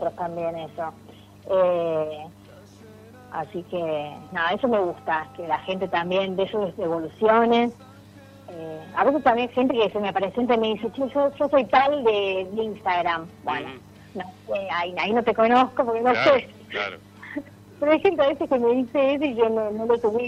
también eso. Eh, así que, nada, eso me gusta, que la gente también de eso evolucione. Eh, a veces también gente que se me aparece y me dice, yo, yo soy tal de, Instagram. Bueno, eh, ahí, no te conozco porque no sé. Pero hay gente a veces que me dice eso y yo no, no lo publico.